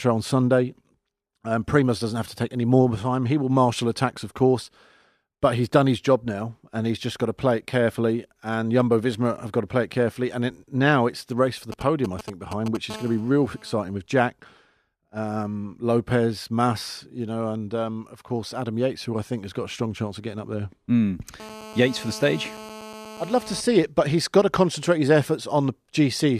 trial on Sunday. Um, Primoz doesn't have to take any more time. He will marshal attacks, of course, but he's done his job now, and he's just got to play it carefully. And Jumbo Visma have got to play it carefully. And it, now it's the race for the podium, I think, behind, which is going to be real exciting with Jack, um, Lopez, Mas, you know, and um, of course Adam Yates, who I think has got a strong chance of getting up there. Mm. Yates for the stage. I'd love to see it, but he's got to concentrate his efforts on the GC